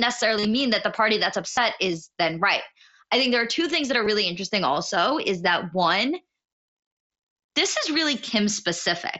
necessarily mean that the party that's upset is then right. I think there are two things that are really interesting also is that one, this is really Kim specific